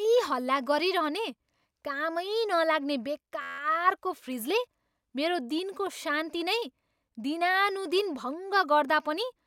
हल्ला गरिरहने, कामै नलाग्ने बेकारको फ्रिजले मेरो दिनको शान्ति नै दिनानुदिन भङ्ग गर्दा पनि